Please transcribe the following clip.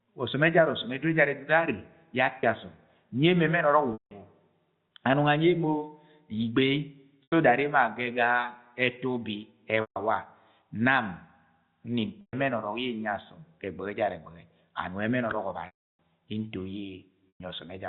Ọsọm ẹjara Ọsọm ẹdudu ẹjara edudu yẹ ane yẹ akpi asọm, nyi emọ ẹmẹn ọrọk ạnọnh anyi emo ignẹi so that emo agba: ga ẹtu ubi ewawa. Nam nni nto ẹmẹn ọrọk ye nyi ạsọm ga ẹgbẹshẹ and wa ẹmẹn ọrọk Ọgbazi ye nto ye nyi ẹsọm ẹjara